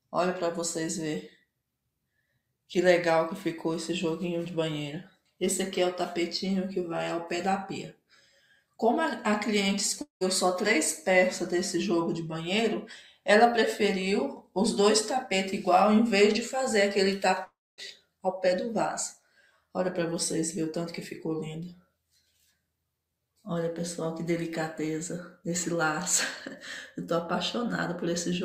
Olha para vocês verem que legal que ficou esse joguinho de banheiro. Esse aqui é o tapetinho que vai ao pé da pia. Como a cliente escolheu só três peças desse jogo de banheiro, ela preferiu os dois tapetes igual em vez de fazer aquele tapete ao pé do vaso. Olha para vocês ver o tanto que ficou lindo. Olha pessoal, que delicadeza desse laço. Eu tô apaixonada por esse